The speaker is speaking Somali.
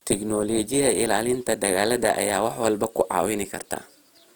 Tignoolajiyada ilaalinta dalagga ayaa waliba ku caawin karta.